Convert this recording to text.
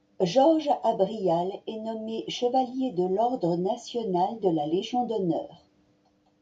Georges Abrial est nommé chevalier de l'ordre national de la Légion d'honneur.